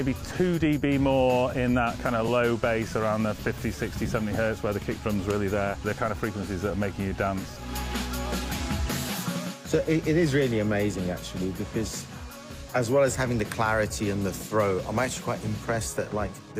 2 dB more in that kind of low bass around the 50, 60, 70 hertz where the kick drum's really there. The kind of frequencies that are making you dance. So it, it is really amazing, actually, because as well as having the clarity and the throw, I'm actually quite impressed that like the